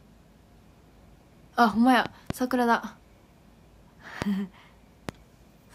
あほんまや桜だ